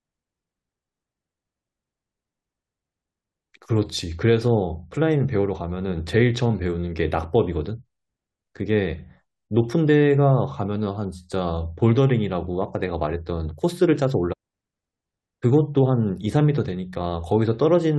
그렇지. 그래서 클라이밍 배우러 가면은 제일 처음 배우는 게 낙법이거든. 그게 높은 데가 가면은 한 진짜 볼더링이라고 아까 내가 말했던 코스를 짜서 올라가는 그것도 한 2, 3미터 되니까 거기서 떨어지는